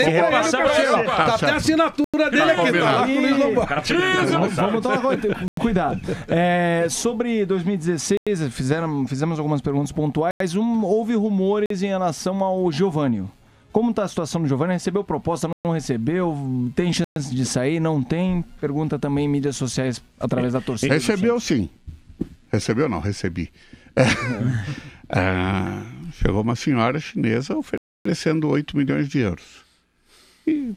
pra ele Tá, tá, até a tá assinatura dele tá aqui. Tá com o Luiz Lombardi. Vamos tomar cuidado. É, sobre 2016, fizeram, fizemos algumas perguntas pontuais. Um, houve rumores em relação ao Giovânio. Como está a situação do Giovanni? Recebeu proposta, não recebeu? Tem chance de sair? Não tem? Pergunta também em mídias sociais através da torcida. Recebeu sim. Recebeu não, recebi. É, é, chegou uma senhora chinesa oferecendo 8 milhões de euros. E